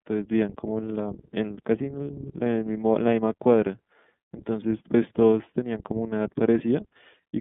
entonces vivían como en la, en, casi en el, el mismo, la misma cuadra. Entonces pues todos tenían como una edad parecida y